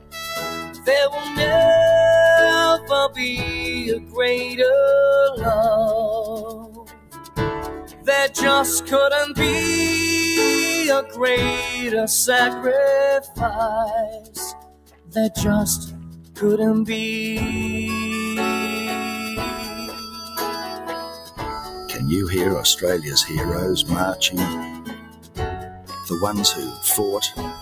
There will never be a greater love. There just couldn't be a greater sacrifice that just couldn't be. Can you hear Australia's heroes marching? The ones who fought